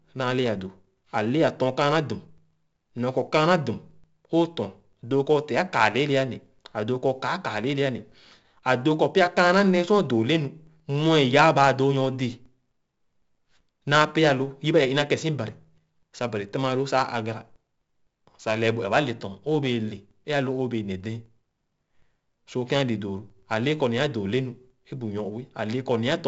naa lẽẽ adõõ. Ãlẽẽ ã tɔɔn kããnà dum nɔr kɔ kããna dum é õ tɔɔn dò kɔ õ tẽ ã kan lẽẽle ã ne, ã dõõ kɔ õ kà à kaa lẽɛ̃le ã ne, ã dõõ kɔ pya kããna sor õ dõõ lenu, mue yaa baa dõõ nyor dẽẽ naa pẽ àlõõ, yibe ẽẽ ina ke si. Bari sah bari tèma lõõ sah ã àgara sah kee bu ereba lè tɔn é o bee léé aló õõ bee ne den. So kè ã le dõõ lo. Ã lẽɛ̃ kɔ nẽẽ adõõ lenu é bu nyor-ue. Ãlẽẽ kɔ nẽẽ ã